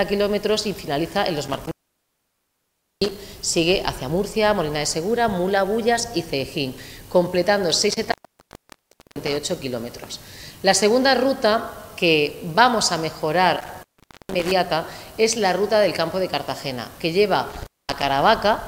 kilómetros y finaliza en los sigue hacia Murcia, Molina de Segura, Mula, Bullas y Cejín completando seis kilómetros. La segunda ruta que vamos a mejorar inmediata es la ruta del campo de Cartagena, que lleva Caravaca